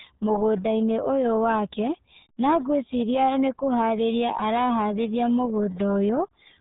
mũgũndainĩ ũyũ wake, na ngwĩciria nĩkũharĩrĩa araharĩria mũgũnda ũyũ,